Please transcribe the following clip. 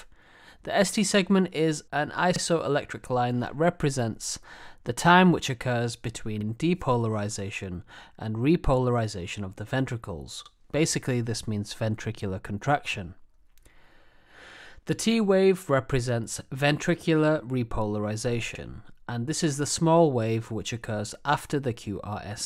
The ST segment is an isoelectric line that represents the time which occurs between depolarization and repolarization of the ventricles. Basically, this means ventricular contraction. The T wave represents ventricular repolarization, and this is the small wave which occurs after the QRS